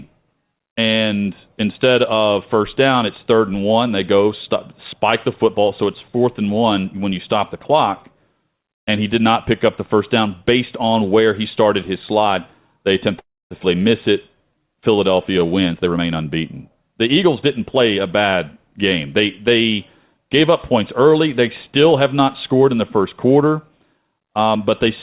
And instead of first down, it's third and one. They go stop, spike the football. So it's fourth and one when you stop the clock. And he did not pick up the first down based on where he started his slide. They attempt the field they miss it. Philadelphia wins, they remain unbeaten. The Eagles didn't play a bad game. They they gave up points early. They still have not scored in the first quarter, um, but they